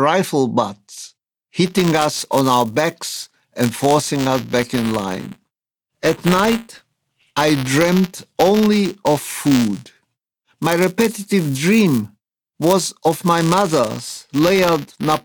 rifle butts, hitting us on our backs and forcing us back in line. At night, I dreamt only of food. My repetitive dream was of my mother's layered